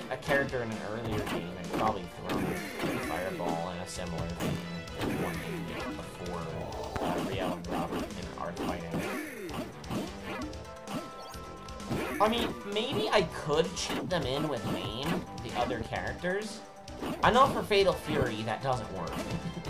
a character in an earlier game had probably thrown a fireball in a similar game one before uh, and Robert in Art fighting. I mean, maybe I could cheat them in with MAME, the other characters. I know for Fatal Fury that doesn't work.